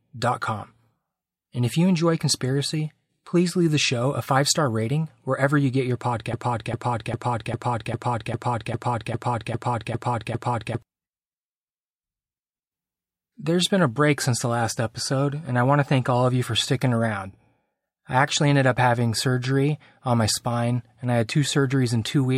dot com. And if you enjoy conspiracy, please leave the show a five star rating wherever you get your podcasts. There's been a break since the last episode, and I want to thank all of you for sticking around. I actually ended up having surgery on my spine, and I had two surgeries in two